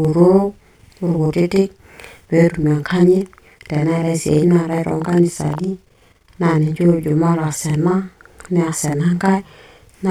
botoro orkutitik peetum enkanyit teneetay isiatin naatay toonkanisani naa ninche oojo mataas ena neas enankae